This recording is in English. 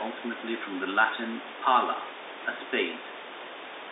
ultimately from the Latin "pala", a spade.